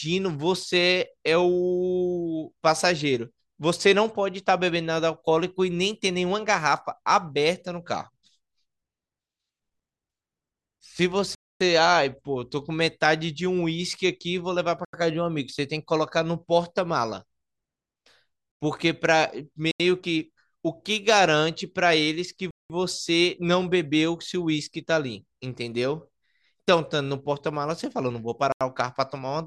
você é o passageiro. Você não pode estar bebendo nada alcoólico e nem ter nenhuma garrafa aberta no carro. Se você, ai, pô, tô com metade de um uísque aqui, vou levar pra casa de um amigo. Você tem que colocar no porta-mala, porque para meio que o que garante pra eles que você não bebeu se o uísque tá ali, entendeu? Então, estando no porta-mala, você fala, não vou parar o carro pra tomar uma